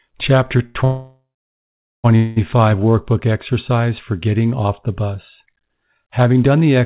Chapter 25 Workbook Exercise for Getting Off the Bus. Having done the